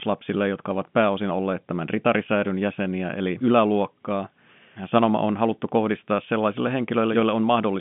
opetuslapsille, jotka ovat pääosin olleet tämän ritarisäädyn jäseniä, eli yläluokkaa. Sanoma on haluttu kohdistaa sellaisille henkilöille, joille on mahdollista